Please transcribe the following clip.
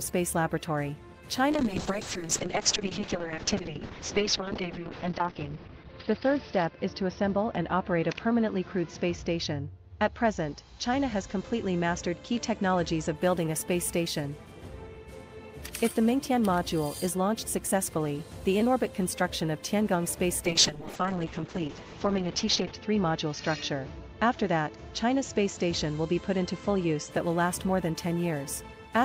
space laboratory. China made breakthroughs in extravehicular activity, space rendezvous and docking. The third step is to assemble and operate a permanently crewed space station. At present, China has completely mastered key technologies of building a space station. If the Mengtian module is launched successfully, the in-orbit construction of Tiangong space station will finally complete, forming a T-shaped three-module structure. After that, China's space station will be put into full use that will last more than 10 years.